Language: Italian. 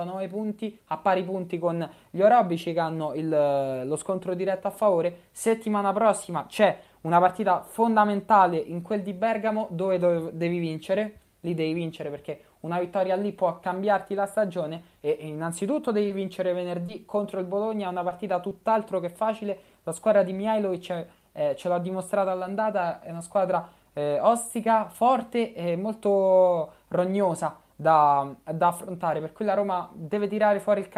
punti, a pari punti con gli Orobici che hanno il, eh, lo scontro diretto a favore, settimana prossima c'è una partita fondamentale in quel di Bergamo dove, dove devi vincere, lì devi vincere perché una vittoria lì può cambiarti la stagione e innanzitutto devi vincere venerdì contro il Bologna, una partita tutt'altro che facile, la squadra di Mihailovic eh, ce l'ha dimostrato all'andata, è una squadra eh, ostica, forte e molto rognosa da, da, affrontare, per cui la Roma deve tirare fuori il